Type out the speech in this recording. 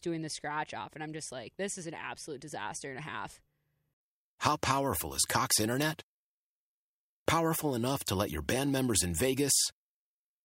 doing the scratch off, and I'm just like, this is an absolute disaster and a half. How powerful is Cox Internet? Powerful enough to let your band members in Vegas,